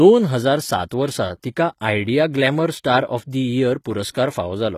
दोन हजार सात वर्सा तिका Idea glamour star of the year पुरस्कार फावो जालो.